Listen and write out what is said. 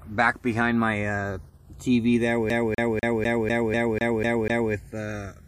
back behind my uh, TV there with uh,